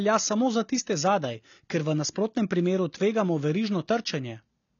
velja samo za tiste zadaj, ker v nasprotnem primeru tvegamo verižno trčenje.